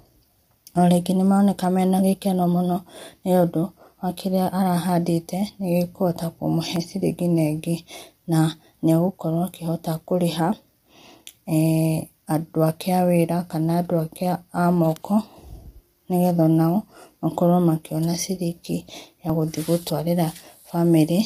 O rĩngĩ nĩ maraonekana mena gĩkeno mũno nĩ ũndũ wa kĩrĩa arahandĩte nĩgĩkũhota kũmũhe cirĩngi ĩngĩ na ĩngĩ na nĩ agũkorwo akĩhota kũrĩha[eeh] andũ ake awĩra kana andũ ake a amoko nĩ getha onao makorwo makĩona cirĩngĩ ya gũthĩe gũtwarĩra bamĩrĩ